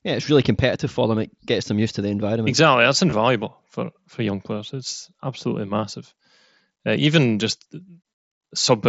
Yeah, it's really competitive for them. It gets them used to the environment. Exactly, that's invaluable for for young players. It's absolutely massive. Uh, even just sub